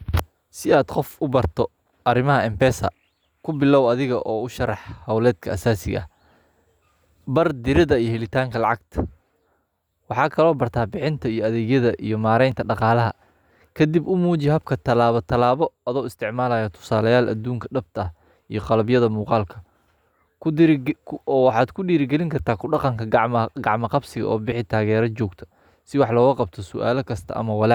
Si aad qof ubarto arimaha mpesa kubilaaw adhiga oo usharaxa hooladka aasaasiga bar dirida iyo helitaanka lacagta waxaa kale oo bartaa bixinta iyo adheegyadha iyo maareynta daqaalaha kadib umuuji habka talaabo talaabo adhigo isticmaalaaya tusaale yaal adunka dabta ah iyo qalabyadha muqaalka waxaad kudiiri galin karta kudaqanka gacma qabsi oo bixi taagera joogta si wax looga qabta suaala kasta ama